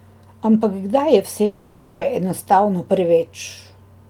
Ampak kdaj je vsega enostavno preveč?